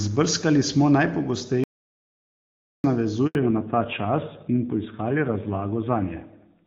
Izbrskali smo najpogostejše navezujejo na ta čas, in poiskali razlago zanje.